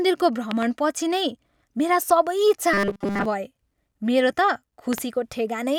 मन्दिरको भ्रमणपछि नै मेरा सबै इच्छाहरू पुरा भए। मेरो त खुसीको ठेगानै